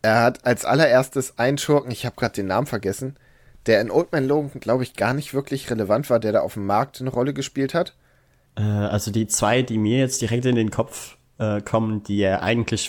Er hat als allererstes einen Schurken, ich habe gerade den Namen vergessen, der in Old Man Logan, glaube ich, gar nicht wirklich relevant war, der da auf dem Markt eine Rolle gespielt hat. Äh, also die zwei, die mir jetzt direkt in den Kopf äh, kommen, die er eigentlich